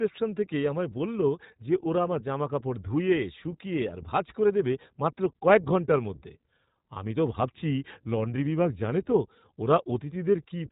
Reception থেকে আমায় বলল যে ওরা আমার জামাকাপড় ধুয়ে, শুকিয়ে আর ভাঁজ করে দেবে মাত্র কয়েক ঘণ্টার মধ্যে! আমি তো ভাবছি লন্ড্রি বিভাগ জানে তো ওরা অতিথিদের কী